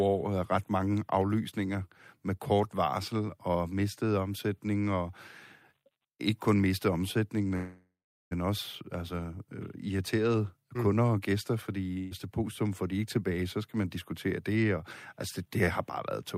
år øh, ret mange aflysninger med kort varsel og mistet omsætning og ikke kun mistet omsætning, men også altså, øh, irriteret Mm. kunder og gæster, fordi altså, det postum får de ikke tilbage, så skal man diskutere det, og altså, det, det har bare været